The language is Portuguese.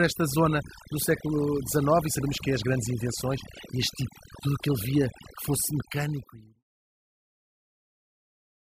esta zona do século XIX e sabemos que é as grandes invenções e este tipo, tudo o que ele via que fosse mecânico e máquinas, ficava mesmo, mas muito miúdo ainda, ficava